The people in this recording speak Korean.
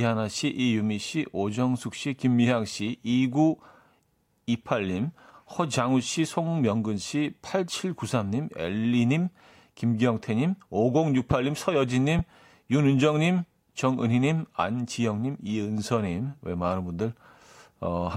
이하나 씨, 이유미 씨, 오정숙 씨, 김미향 씨, 2928님, 허장우 씨, 송명근 씨, 8793님, 엘리님, 김경태님, 5068님, 서여진님, 윤은정님, 정은희님, 안지영님, 이은서님, 왜 많은 분들, 어,